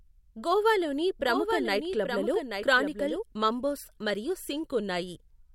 గోవాలోని ప్రముఖ నైట్క్లబ్లలో Chronicle, Mambo's మరియు సింక్ ఉన్నాయి.